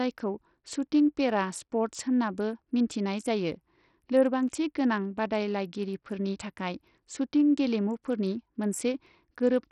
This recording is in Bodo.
जायखौ शूटिं पेरा स्पर्ट्स होन्नाबो मिन्थिनाय जायो, लोरबांथि गोनां बादायलायगिरिफोरनि थाखाय शूटिं गेलेमुफोरनि मोनसे गोरोबथावना